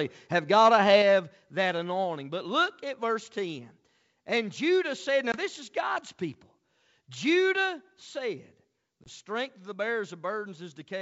have got to have that anointing. But look at verse 10. And Judah said, Now this is God's people. Judah said, The strength of the bearers of burdens is